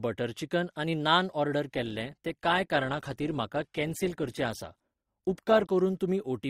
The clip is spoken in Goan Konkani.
बटर चिकन आनी नान ऑर्डर केल्लें तें कांय कारणा खातीर म्हाका कॅन्सिल करचें आसा. उपकार करून तुमी